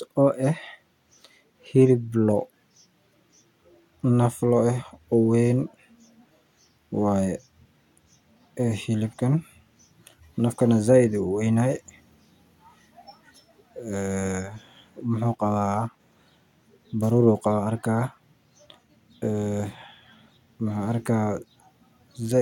oo ah hilib loo ah naf loo ah oo weyn waye hilibkan nafkan sait ayuu uweyn